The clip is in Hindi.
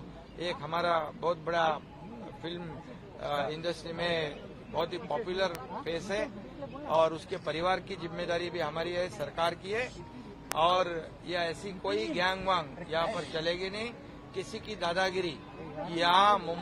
एक हमारा बहुत बड़ा फिल्म इंडस्ट्री में बहुत ही पॉपुलर फेस है और उसके परिवार की जिम्मेदारी भी हमारी है सरकार की है और यह ऐसी कोई गैंग वांग यहाँ पर चलेगी नहीं किसी की दादागिरी यहाँ